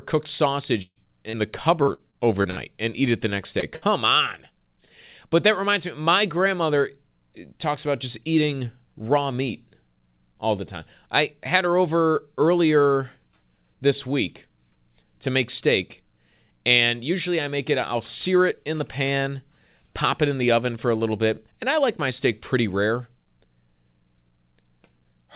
cooked sausage in the cupboard overnight and eat it the next day. Come on. But that reminds me, my grandmother talks about just eating raw meat all the time. I had her over earlier this week to make steak. And usually I make it, I'll sear it in the pan, pop it in the oven for a little bit. And I like my steak pretty rare.